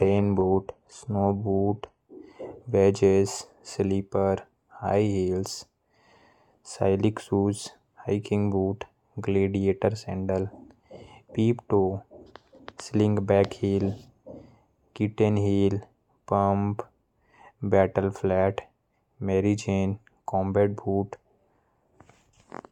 रैन बूट।